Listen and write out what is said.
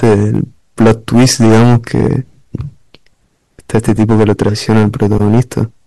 del plot twist, digamos, que está este tipo que lo traiciona al protagonista.